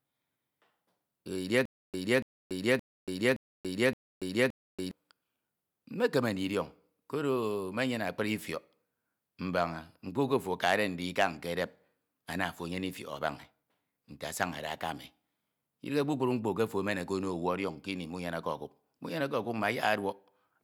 Edieke mmekeme ndidiọñ koro menyene akpri ifiọk mbaña. Mkpo eke ofo akade ndika nkedep ana ofo enyene ifiok abaña nte asanade akama e. Idighe kpukpru mkpo ke ofo ema okono owu ọdiọñ kini munyeneke ọkuk. Munyeneke okuk mayak ọduok